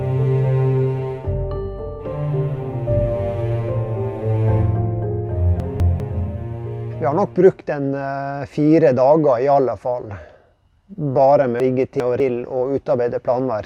har nok brukt en eh, fire dager i alle fall. Bare med å rigge til og utarbeide planverk.